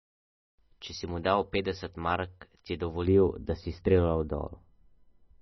Če si mu dal petdeset mark, ti je dovolil, da si streljal dol ...